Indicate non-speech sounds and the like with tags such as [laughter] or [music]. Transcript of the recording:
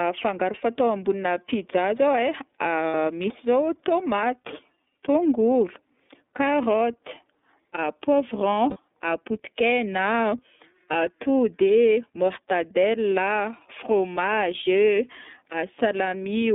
fangaro fatao ambonina pizza zao ai, [hesitation] misy zao o tomaty, tongolo, carotte, [hesitation] poivron, [hesitation] potikena, atody ee, mortadelle a, fromage ee, [hesitation] salami